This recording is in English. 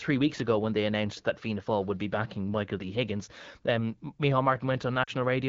three weeks ago when they announced that Fianna Fáil would be backing Michael D. Higgins. Um, Micheál Martin went on national radio